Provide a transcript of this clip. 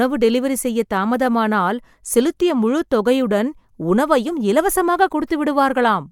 உணவு டெலிவரி செய்ய தாமதமானால் செலுத்திய முழு தொகையுடன் உணவையும் இலவசமாக கொடுத்து விடுவார்களாம்